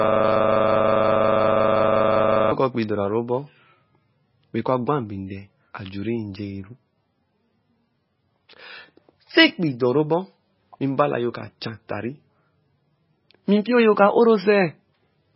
kɔ ekpii dɔra ru ɔbɔ, wɛ eka gwa bɛ ndɛ, ajun njeiru. Sɛ ekpii dɔrɔ ɔbɔ wɛ mbala yo ka chs tari, mɛ mpio yo ka-o’ro sɛ.